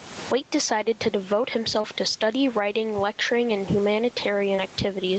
Waite decided to devote himself to study, writing, lecturing and humanitarian activities.